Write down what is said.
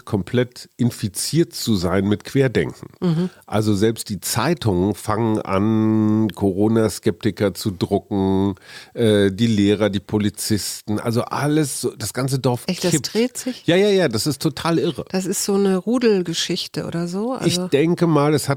komplett infiziert zu sein mit Querdenken. Mhm. Also selbst die Zeitungen fangen an, Corona-Skeptiker zu drucken, äh, die Lehrer, die Polizisten, also alles, das ganze Dorf. Echt, kippt. das dreht sich? Ja, ja, ja, das ist total irre. Das ist so eine Rudelgeschichte oder so. Also ich denke mal, es hat